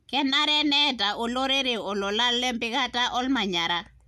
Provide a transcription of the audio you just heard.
kenare neeta olorere olola lempikata olmanyara.